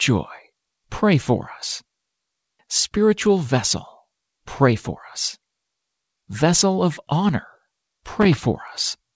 joy, pray for us. Spiritual vessel, pray for us. Vessel of honor, pray for us.